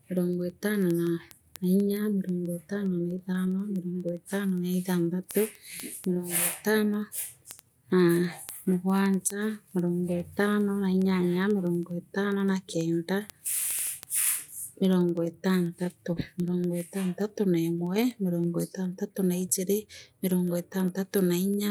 mirongo etano na irya mirongo etano na ithan mirongo etano ma ithatithati mirongo etaro na mugwanja mirongo etaro na ithan mirongo itano na inyanya mirongo etano na kenda mirongo itantanthi mirongo itantahi na ithati mirongo ehtantatu na inya